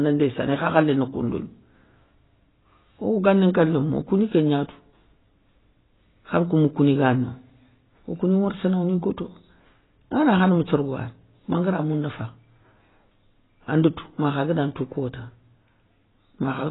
anati ndéyssané i kha khalé na koundou gna. Okou ganinka lémou, okou gni kéngna tou, khar kou moukouni gano okou ni warssana oni goto, angana khadama sorgowani mangara mounafaŋa. Ande tou makha gada ntou kota, makha ga